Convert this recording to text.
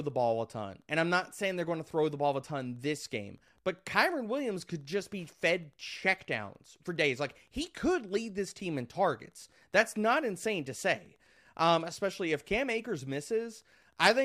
the ball a ton. And I'm not saying they're going to throw the ball a ton this game, but Kyren Williams could just be fed checkdowns for days. Like he could lead this team in targets. That's not insane to say. Um, especially if Cam Akers misses, I think